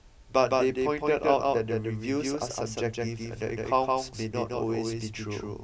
but they pointed out that the reviews are subjective and the accounts may not always be true